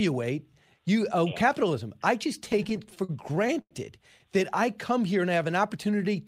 you oh, capitalism. I just take it for granted that I come here and I have an opportunity